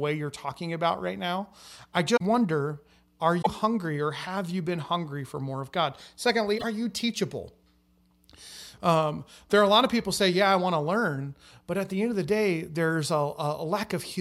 way you're talking about right now, I just wonder, are you hungry or have you been hungry for more of God? Secondly, are you teachable? Um, there are a lot of people say, "Yeah, I want to learn," but at the end of the day, there's a, a lack of